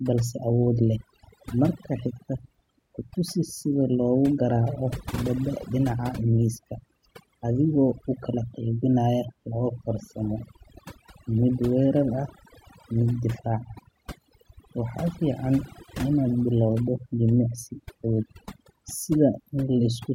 balse awood leh. Marka xigta, ku tusi sida loogu garaaco kubadda dhinaca miiska adigoo u kala qaybinaya laba farsamo: mid weerar ah iyo mid difaac ah. Waxaa fiican inaad u bilowdo jimicsi fudud, sida in la isku